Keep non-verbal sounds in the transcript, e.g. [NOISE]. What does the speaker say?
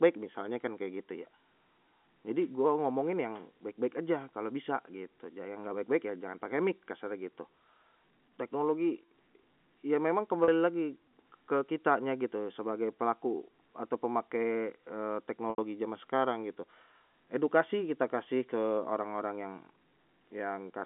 baik-baik misalnya kan kayak gitu ya, jadi gua ngomongin yang baik-baik aja kalau bisa gitu ya yang nggak baik-baik ya jangan pakai mik kasar gitu, teknologi ya memang kembali lagi ke kitanye gitu sebagai pelaku atau pemakai [HESITATION] teknologi zaman sekarang gitu, edukasi kita kasih ke orang-orang yang yang